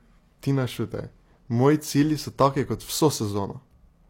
Tina Šutej: "Moji cilji so taki kot vso sezono.